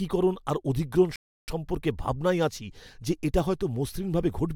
একিকরণ আর অধিগ্রহণ সম্পর্কে ভাবনায় আছি যে এটা হয়তো মসৃণভাবে ঘটবে